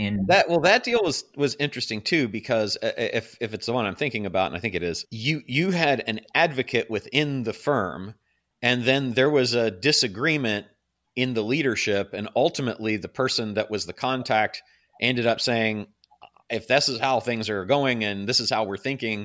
in that. Well, that deal was was interesting too because uh, uh, if if it's the one I'm thinking about, and I think it is, you you had an advocate within the firm, and then there was a disagreement in the leadership, and ultimately the person that was the contact ended up saying, "If this is how things are going, and this is how we're thinking,